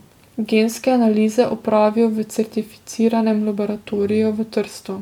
Genske analize opravijo v certificiranem laboratoriju v Trstu.